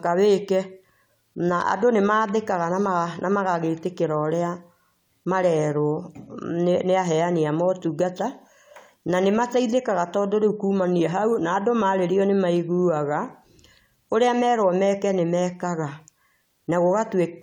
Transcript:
wĩke na andũ nĩmandĩka na magetĩka ũrĩa marerwo nĩ aheanĩ a motũngata na nĩmateithĩkaga tondũ rĩũ kũmania haũ andũ marĩrio nĩmaigũaga ũrĩa meragwo meke nĩmekaga na gũkatwĩ